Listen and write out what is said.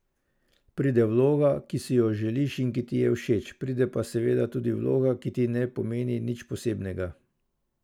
Pride vloga, ki si jo želiš in ki ti je všeč, pride pa seveda tudi vloga, ki ti ne pomeni nič posebnega.